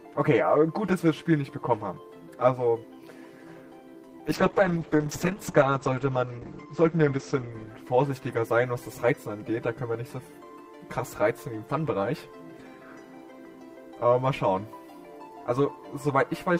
Äh, okay, gut, dass wir das Spiel nicht bekommen haben. Also, ich glaube, beim, beim Sense Guard sollte man, sollten wir ein bisschen vorsichtiger sein, was das Reizen angeht. Da können wir nicht so krass reizen wie im Fun-Bereich. Aber mal schauen. Also, soweit ich weiß,